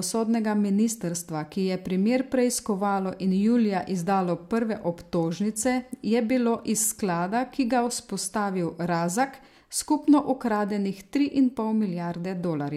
pravosodnega ministrstva, ki je primer preiskovalo in julija izdalo prve obtožnice, je bilo iz sklada, ki ga vzpostavil Razak, skupno ukradenih tri in pol milijarde dolarjev.